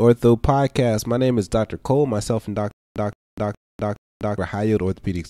Ortho podcast. My name is Dr. Cole. Myself and Dr. over high yield orthopedic